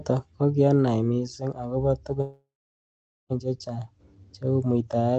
kokianai missing akobo tukun chechang cheu muitaet